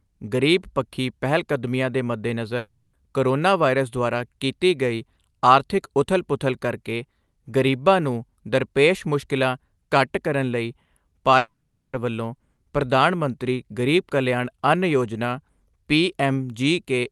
ਗ਼ਰੀਬਪੱਖੀ ਪਹਿਲਕਦਮੀਆਂ ਦੇ ਮੱਦੇਨਜ਼ਰ ਕੋਰੋਨਾ ਵਾਈਰਸ ਦੁਆਰਾ ਕੀਤੀ ਗਈ ਆਰਥਿਕ ਉਥਲ ਪੁਥਲ ਕਰਕੇ ਗ਼ਰੀਬਾਂ ਨੂੰ ਦਰਪੇਸ਼ ਮੁਸ਼ਕਿਲਾਂ ਘੱਟ ਕਰਨ ਲਈ ਭਾਰਤ ਵੱਲੋਂ Pradhan Mantri Garib Kalyan Ann Yojana P M G ਕੇ